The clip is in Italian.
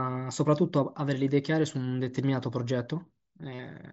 soprattutto avere le idee chiare su un determinato progetto, eh,